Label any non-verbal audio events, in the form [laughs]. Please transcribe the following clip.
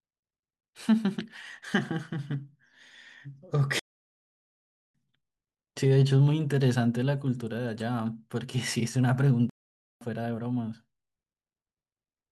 [laughs] Ok. Sí, de hecho es muy interesante la cultura de allá, porque sí es una pregunta fuera de bromas.